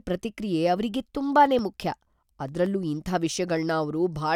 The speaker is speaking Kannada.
ಪ್ರತಿಕ್ರಿಯೆ ಅವ್ರಿಗೆ ತುಂಬಾನೇ ಮುಖ್ಯ. ಅದ್ರಲ್ಲೂ ಇಂಥ ವಿಷ್ಯಗಳ್ನ ಅವ್ರು ಭಾಳ